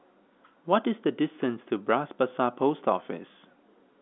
what is the distance to Bras Basah Post Office